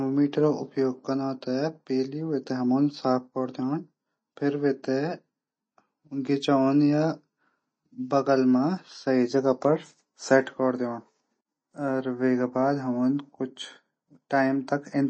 थर्मामीटर उपयोग कनो तै वे थै हमन साफ कौरी दीण फिर वैथे गिच मा या बगल मा सैट कौरी दीण अर वेक बाद हमन कुछ टैम तक